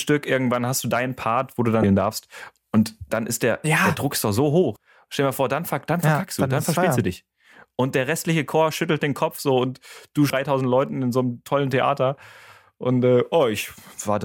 Stück irgendwann hast du deinen Part, wo du dann spielen darfst. Und dann ist der, ja. der Druck ist doch so hoch. Stell dir mal vor, dann, fuck, dann verkackst ja, du, dann, verspielst du dich. Und der restliche Chor schüttelt den Kopf so und du 3000 Leuten in so einem tollen Theater und äh, oh, ich warte,